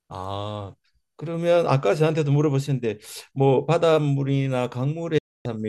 아, 그러면 아까 저한테도 물어보셨는데 뭐 바닷물이나 강물에서 삽니까?